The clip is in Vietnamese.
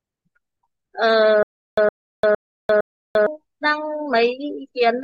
Ờ, đăng mấy ý kiến